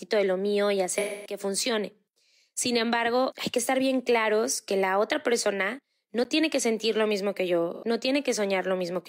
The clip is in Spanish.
de lo mío y hacer funcione. Sin embargo, hay que estar bien claros que la otra persona no tiene que sentir lo mismo que yo, no tiene que soñar lo mismo que